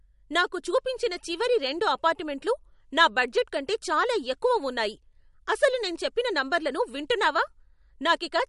నాకు చూపించిన చివరి రెండు అపార్టుమెంట్లు నా బడ్జెట్ కంటే చాలా ఎక్కువ ఉన్నాయి, అసలు నేను చెప్పిన నంబర్లను వింటున్నావా? నాకిక